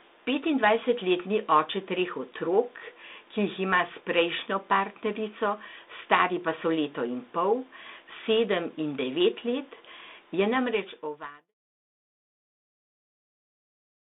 Petindvajsetletni oče treh otrok, ki jih ima s prejšnjo partnerico, stari pa so leto in pol, sedem in devet let, je namreč ovaden tudi zaradi nasilja